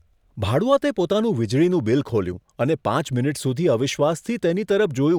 ભાડૂઆતે પોતાનું વીજળીનું બિલ ખોલ્યું અને પાંચ મિનિટ સુધી અવિશ્વાસથી તેની તરફ જોયું